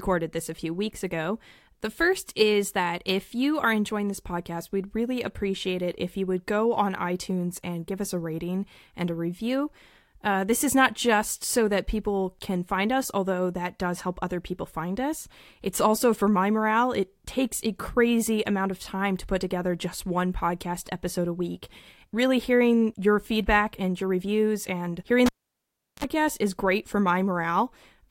recorded this a few weeks ago. The first is that if you are enjoying this podcast, we'd really appreciate it if you would go on iTunes and give us a rating and a review. Uh, this is not just so that people can find us, although that does help other people find us. It's also for my morale. It takes a crazy amount of time to put together just one podcast episode a week. Really hearing your feedback and your reviews and hearing podcast is great for my morale.